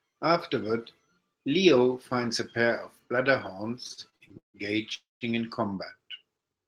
Afterward, Leo finds a pair of Bladderhorns engaging in combat.